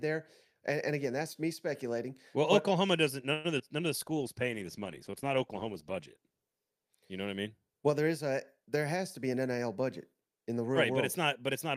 there. And, and again, that's me speculating. Well, but, Oklahoma doesn't. None of the none of the schools pay any of this money, so it's not Oklahoma's budget. You know what I mean? Well, there is a there has to be an NIL budget in the real right, world. but it's not. But it's not